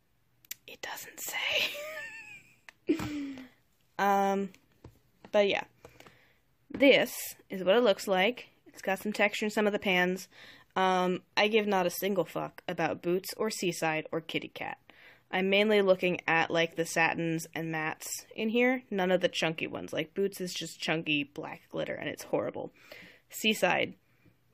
it doesn't say. um, but yeah. This is what it looks like. It's got some texture in some of the pans. Um, I give not a single fuck about boots or seaside or kitty cat. I'm mainly looking at like the satins and mattes in here. None of the chunky ones. Like boots is just chunky black glitter and it's horrible. Seaside,